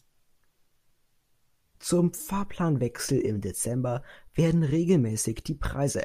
Zum Fahrplanwechsel im Dezember werden regelmäßig die Preise